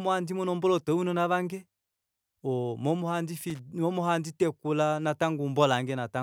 omo handi mono omboloto younona vange oo moo omo handi fiidi momo handi tekula natango eumbo lange natango